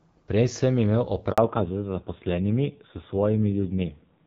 Prej sem imel opravka z zaposlenimi, s svojimi ljudmi.